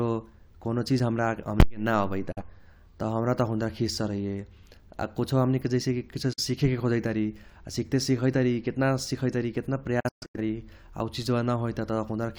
कौनो चिज न अबैता त हमरा तखून्ता खीस चरहैये । आब कुछो हमनीके जैसे कि किछो सीखेके खोजैतारी आ सिख्ते सिखैतारी केतना सिखैतारी केतना प्रयाश करैतारी आ हौ चिज बा न होइता त अखुन्ता